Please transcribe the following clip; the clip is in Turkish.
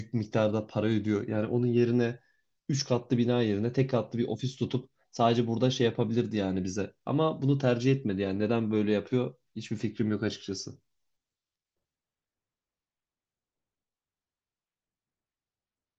büyük miktarda para ödüyor. Yani onun yerine 3 katlı bina yerine tek katlı bir ofis tutup sadece burada şey yapabilirdi yani bize. Ama bunu tercih etmedi yani. Neden böyle yapıyor? Hiçbir fikrim yok açıkçası.